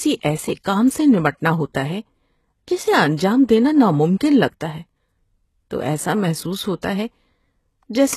ایسے کام سے نمٹنا ہوتا ہے جسے انجام دینا ناممکن لگتا ہے تو ایسا محسوس ہوتا ہے جیسے